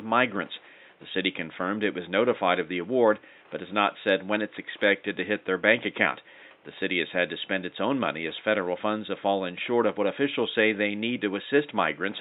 migrants. The city confirmed it was notified of the award, but has not said when it's expected to hit their bank account. The city has had to spend its own money as federal funds have fallen short of what officials say they need to assist migrants.